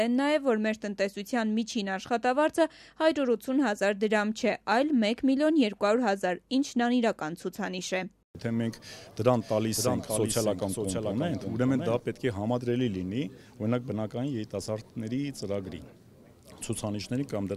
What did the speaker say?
նաև, որ մեր տնտեսության միջին աշխատավարձը 180 հազար դրամ չէ, այլ 1 միլիոն 200 հազար, ինչն անիրական ցուցանիշ է։ Եթե մենք դրան տալիս ենք սոցիալական կոմպոնենտ, ուրեմն դա պետք է համադրելի լինի, օրինակ բնակային երիտասարդների ծրագրին ցուցանիշներին կամ